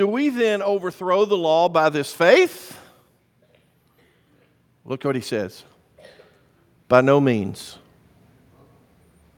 we then overthrow the law by this faith? Look what he says. By no means.